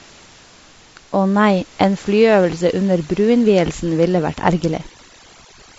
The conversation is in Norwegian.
Åh nei, en flyøvelse under bruinnvielsen ville vært ergerlig.